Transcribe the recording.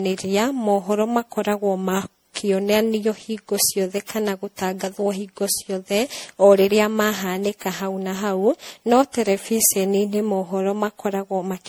mohoro makoragwo makĩonanio hingo ciothe kana gũtangathwo hingo ciothe, o rĩrĩa mahanĩka hau na hau, no terebiceni-inĩ mohoro makoragwo